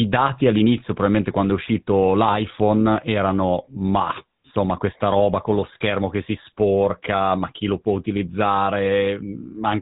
i, dati all'inizio, probabilmente quando è uscito l'iPhone, erano ma insomma, questa roba con lo schermo che si sporca, ma chi lo può utilizzare? Manca